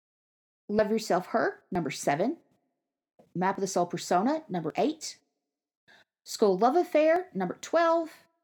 Love Yourself Her, number seven. Map of the Soul Persona, number eight. Skool Luv Affair, number 12.